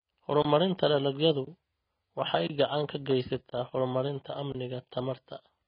Horumarinta dalagyadu waxay gacan ka geysataa horumarinta amniga tamarta.